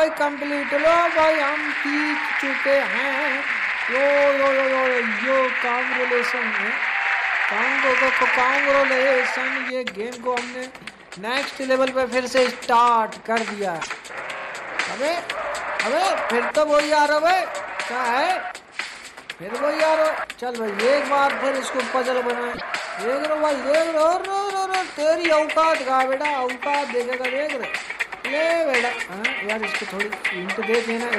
भाई कंप्लीट लो भाई हम जीत चुके हैं यो यो यो यो, यो कांग्रेलेशन है कांगो को, को कांगो ले सन ये गेम को हमने नेक्स्ट लेवल पे फिर से स्टार्ट कर दिया अबे अबे फिर तो वही आ रहा भाई क्या है फिर वही आ रहा चल भाई एक बार फिर इसको पजल बनाए देख रहे भाई देख रहे रो रो रो तेरी औकात का बेटा औकात देखेगा देख रहे ले बेटा हाँ यार इसको थोड़ी हिंट दे देना